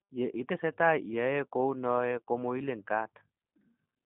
Ye i testai iyoe kou noe ko muilin kaat